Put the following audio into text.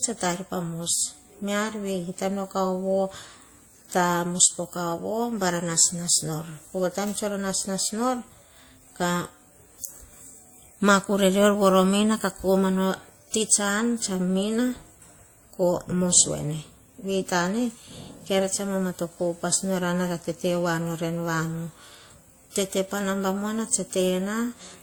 sa taer pamos me ar vei patso kaovo tamos poh kaovo bara nasnas nor. Po taim tsor nasnas nor, kama kure rior voro mina, ka komana ti tsan tsa mina ko mos vo ene. Vei tane keare tsa manatopo upas nora anara tete woa nora en vanu. Tete pa namba muana tse tena,